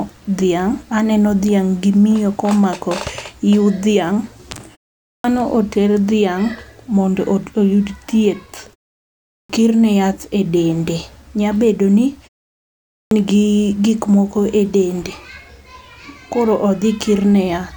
dhiang' aneno dhiang' gi miyo komako iu dhiang'. Mano oter dhiang' mondo oyud thieth okirne yath e dende . Nya bedo ni en gi gik moko e dende koro odhi kirne yath.